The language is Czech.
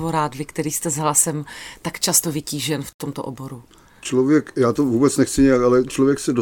rád vy, který jste s hlasem tak často vytížen v tomto oboru? člověk, já to vůbec nechci nějak, ale člověk se